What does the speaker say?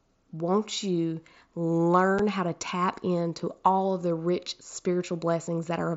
Won't you learn how to tap into all of the rich spiritual blessings that are